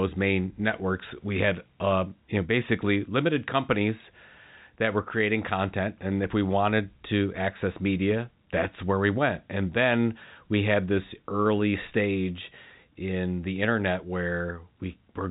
those main networks, we had uh, you know, basically limited companies that were creating content. And if we wanted to access media, that's where we went. And then we had this early stage in the internet where we we're